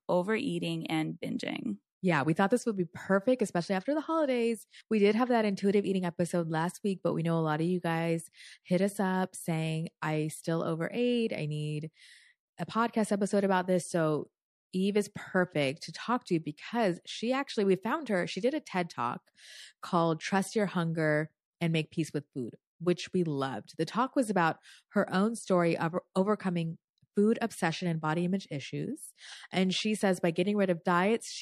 overeating and binging. Yeah, we thought this would be perfect, especially after the holidays. We did have that intuitive eating episode last week, but we know a lot of you guys hit us up saying, I still overate. I need a podcast episode about this. So Eve is perfect to talk to because she actually, we found her, she did a TED talk called Trust Your Hunger and Make Peace with Food, which we loved. The talk was about her own story of overcoming food obsession and body image issues. And she says by getting rid of diets, she